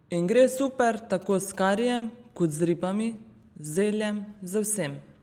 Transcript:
In gre super tako s karijem kot z ribami, z zeljem, z vsem!